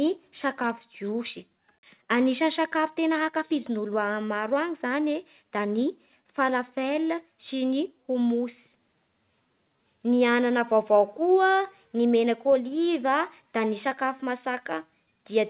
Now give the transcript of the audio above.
sakafo jiosy Anisan'ny sakafo tena ankafizin'ny olo maro any zany e, da ny farafel sy ny houmous Ny anana vaovao koa, ny menaky oliva, da ny sakafo masàka da